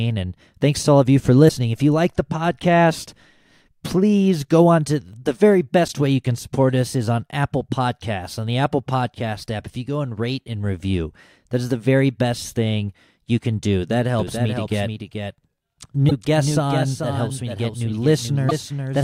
and thanks to all of you for listening. If you like the podcast, please go on to the very best way you can support us is on Apple Podcasts, on the Apple Podcast app. If you go and rate and review, that is the very best thing you can do. That helps me to get new guests on, that helps me to get new listeners, that